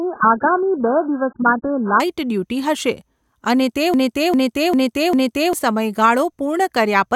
આગામી બે દિવસ માટે લાઇટ ડ્યુટી હશે, અને તેઓ સમયગાળો પૂર્ણ કર્યા